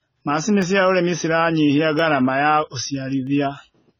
macinĩ cia ũrĩmi ciranyihia garama ya uciarithia